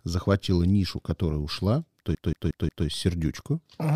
захватила нишу, которая ушла, то есть сердючку, угу.